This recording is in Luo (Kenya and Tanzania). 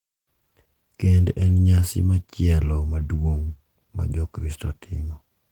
Kend en nyasi machielo maduong’ ma Jokristo timo, .